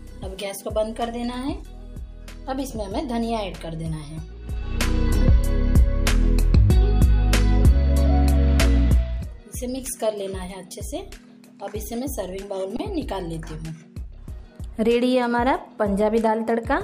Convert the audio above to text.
gas को बंद कर देना है अब इसमें हमें धनिया ऐड कर देना है इसे मिक्स कर लेना है अच्छे से अब इसे मैं सर्विंग बाउल में निकाल लेती हूँ रेडी है हमारा पंजाबी दाल तड़का